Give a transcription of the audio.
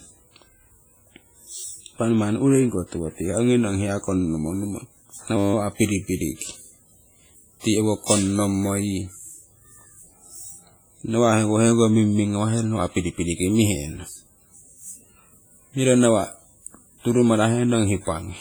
Impa manni uuringiko tiwo tikah ongi nong hia konnomo numong nawa' piripiriki tii owo konnomong yii nawa' owoko heko mingming ngawaherong ongi piripiri mihenong miro nawa' turumarahenong hiipangi